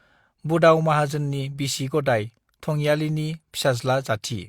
बुदाव माहाजोननि बिसि गदाइ थंयालिनि फिसाज् ला जाथि